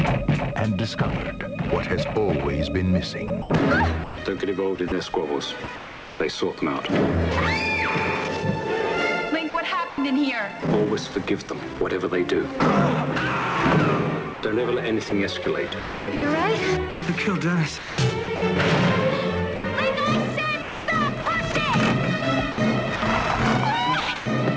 And discovered what has always been missing. Don't get involved in their squabbles. They sort them out happened in here? Always forgive them, whatever they do. Don't ever let anything escalate. Are you alright? You killed Dennis. Like said, stop pushing!